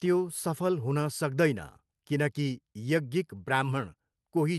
त्यो सफल हुन सक्दैन किनकि यज्ञिक ब्राह्मण कोही